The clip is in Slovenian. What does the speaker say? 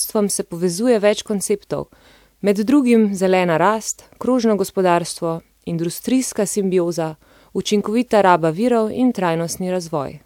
se povezuje več konceptov, med drugim zelena rast, krožno gospodarstvo, industrijska simbioza, učinkovita raba virov in trajnostni razvoj.